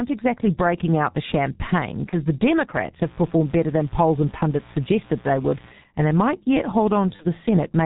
exactly breaking out the champagne because the Democrats have performed better than polls and pundits suggested they would, and they might yet hold on to the Senate,